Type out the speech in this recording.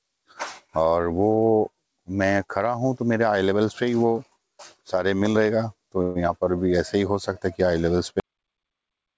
और वो मैं खड़ा हूँ तो मेरे आई लेवल्स पे ही वो सारे मिल रहेगा तो यहाँ पर भी ऐसे ही हो सकता है कि आई लेवल्स पे